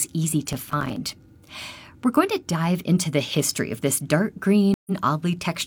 easy to find. We're going to dive into the history of this dark green, oddly textured